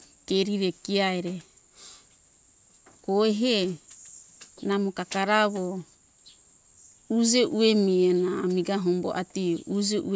kerire ki ai re koihe namo kakara awo uje uwe mihena amiga hombo atiu uje uwe mihena amiga hombo atiu uje uwe